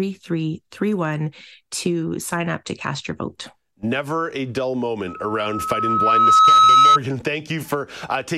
3331 to sign up to cast your vote. Never a dull moment around Fighting Blindness Canada. Morgan, thank you for uh, taking